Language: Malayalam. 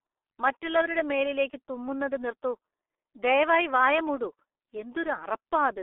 മറ്റുള്ളവരുടെ മേലിലേക്കു തുമ്മുന്നത് നിർത്തു. ദയവായി വായ മൂടു. എന്തൊരു അറപ്പാ അത്